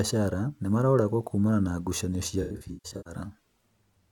biacara nĩmoragagwo kumana na ngucanio cia gĩbiacara